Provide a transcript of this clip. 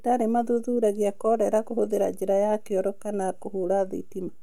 mathuthuragia kolera kũhũthĩra njĩra ya kĩoro kana kũhũra thitima.